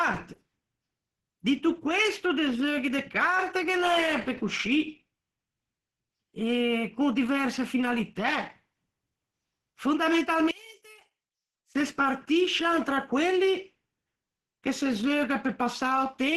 carte. Dito questo, de zeughi de carte ghe n'é pe coscì, e condiverse finalitæ. Fondamentalmente se spartscian tra quelli che se zeuga pe passâ o